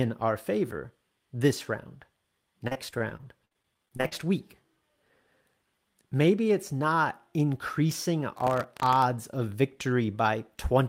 our favor this round next round, next week. Maybe it's not increasing our odds of victory by